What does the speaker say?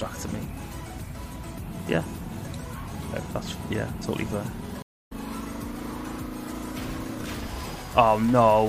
distracted me. Yeah. Uh, that's, yeah, totally fair. Oh, no.